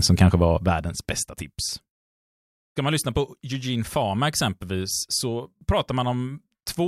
som kanske var världens bästa tips. Ska man lyssna på Eugene Farmer exempelvis så pratar man om två